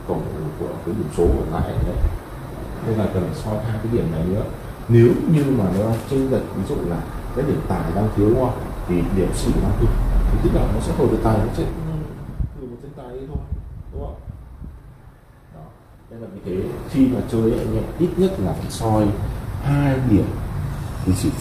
cổng của cái điểm số của lại đấy nên là cần soi hai cái điểm này nữa nếu như mà nó chênh lệch ví dụ là cái điểm tài đang thiếu đúng không thì điểm xỉ nó thì, thì tức là nó sẽ hồi về tài nó sẽ ừ, từ một chân tài thôi đúng không đó nên là vì thế khi mà chơi anh em ít nhất là phải soi hai điểm thì sự